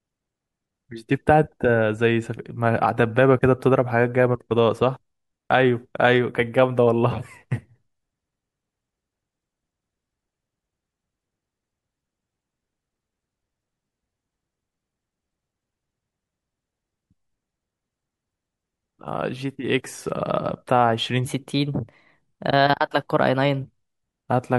مش دي بتاعت آه، زي سف... ما- دبابة كده بتضرب حاجات جاية من الفضاء صح؟ أيوه أيوه كانت جامدة والله آه، جي تي اكس آه، بتاع عشرين ستين آه، هات لك كور اي ناين هات